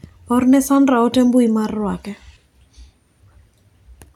Orne Sandra ote mbui mar ruake.